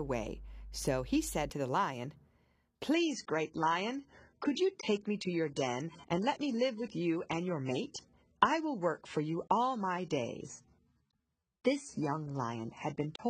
away, so he said to the lion, Please, great lion, could you take me to your den and let me live with you and your mate? I will work for you all my days. This young lion had been